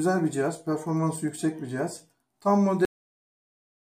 Güzel bir cihaz. Performansı yüksek bir cihaz. Tam modeli